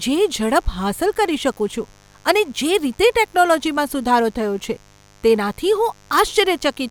જે ઝડપ હાંસલ કરી શકું છું અને જે રીતે ટેકનોલોજીમાં સુધારો થયો છે, તેનાથી હું આશ્ચર્યચકિત